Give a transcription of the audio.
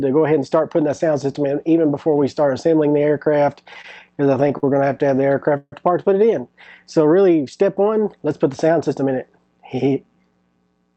to go ahead and start putting that sound system in even before we start assembling the aircraft because I think we're going to have to have the aircraft apart to put it in. So really, step one, let's put the sound system in it.